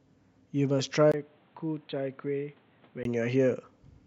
you must try Ku Chai Kuih when you are here